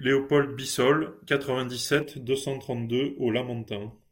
Leopold Bissol, quatre-vingt-dix-sept, deux cent trente-deux au Lamentin